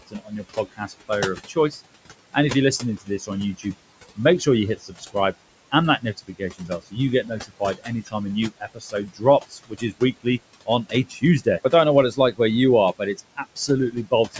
button on your podcast player of choice. And if you're listening to this on YouTube, make sure you hit subscribe and that notification bell so you get notified anytime a new episode drops, which is weekly on a Tuesday. I don't know what it's like where you are, but it's absolutely Baltic